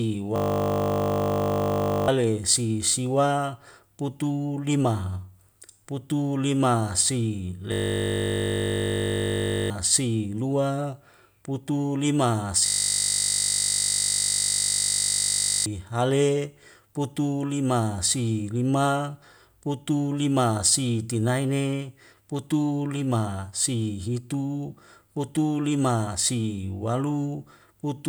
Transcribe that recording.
hale si siwa, putu lima, putu lima si si lua, putu lima si si hale, putu lima si lima, putu lima si tinaene, putu lima si hitu, putu lima si walu, putu